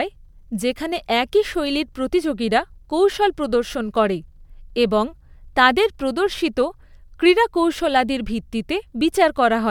যেখানে একই শৈলীর প্রতিযোগীরা কৌশল প্রদর্শন করে এবং তাদের প্রদর্শিত ক্রীড়াকৌশলাদির ভিত্তিতে বিচার করা